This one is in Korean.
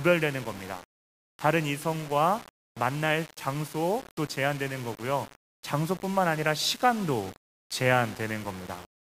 구별되는 겁니다. 다른 이성과 만날 장소 또 제한되는 거고요. 장소뿐만 아니라 시간도 제한되는 겁니다.